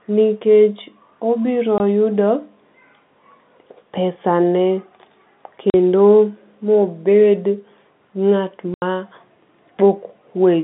nikech obiro yudo pesa ne kendo mobed ng'at ma ok tho kwechi